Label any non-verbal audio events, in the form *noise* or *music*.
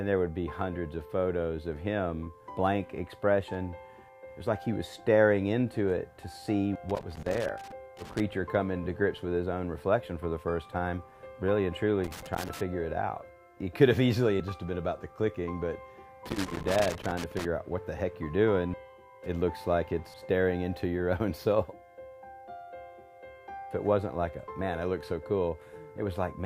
there would be hundreds of photos of him, blank expression. It was like he was staring into it to see what was there. A creature coming to grips with his own reflection for the first time, really and truly trying to figure it out. It could have easily just been about the clicking, but to your dad trying to figure out what the heck you're doing, it looks like it's staring into your *laughs* own soul. If it wasn't like a, man, I look so cool, it was like,